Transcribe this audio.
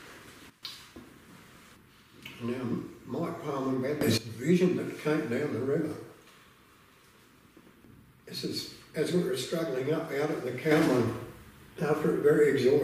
Now, Mike Palmer had this vision that came down the river. This is as we were struggling up out of the Kowmung after a very exhausting